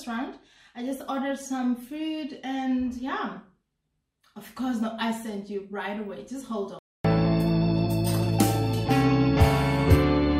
restaurant. I just ordered some food and yeah. Of course, no, I sent you right away. Just hold on.